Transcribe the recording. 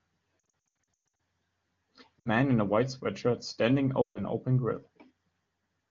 A man in a white sweatshirt standing over an open grill.